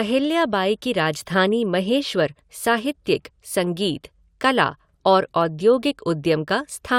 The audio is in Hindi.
अहिल्या बाई की राजधानी महेश्वर साहित्यिक, संगीत, कला और औद्योगिक उद्यम का स्थान